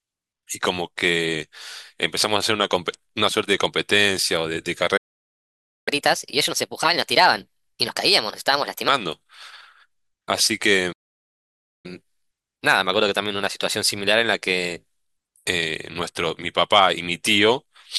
y como que empezamos a hacer una, compe- una suerte de competencia o de, de carreritas y ellos nos empujaban y nos tiraban y nos caíamos, nos estábamos lastimando. Así que, nada, me acuerdo que también una situación similar en la que eh, nuestro, mi papá y mi tío